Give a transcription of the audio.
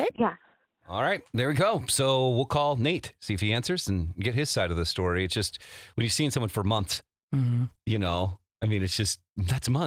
okay? Yeah. All right, there we go. So we'll call Nate, see if he answers and get his side of the story. It's just when you've seen someone for months, mm-hmm. you know, I mean, it's just that's